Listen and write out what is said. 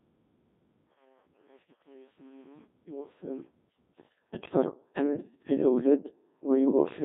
لان العيش في قرية صغيرة يوفر اكثر أمن للأولاد و يوفر